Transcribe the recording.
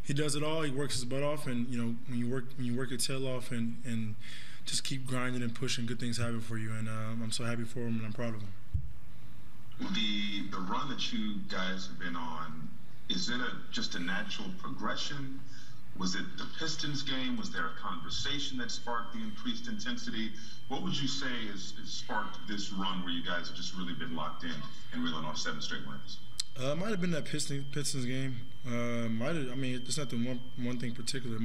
he does it all. He works his butt off, and you know, when you work when you work your tail off, and and just keep grinding and pushing, good things happen for you. And uh, I'm so happy for him, and I'm proud of him. The the run that you guys have been on is it a, just a natural progression? Was it the Pistons game? Was there a conversation that sparked the increased intensity? What would you say has, sparked this run where you guys have just really been locked in and reeling off seven straight wins? Uh, might have been that Pistons, Pistons game. Uh, might I mean, not the one one thing particular. It